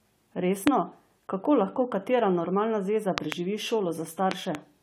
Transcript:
Resno, kako lahko katera normalna zveza preživi šolo za starše?